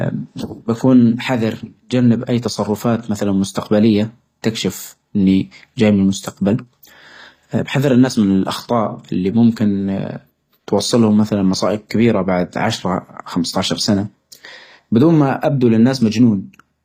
بكون حذر جنب تصرفات مثلا مستقبلية تكشف اني جاي من المستقبل. بحذر الناس من الاخطاء اللي ممكن توصلهم مثلا مصائب كبيرة بعد عشرة خمسة عشر سنة. بدون ما ابدو للناس مجنون